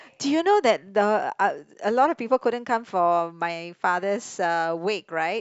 do you know that the uh a lot of people couldn't come for my father's uh wake right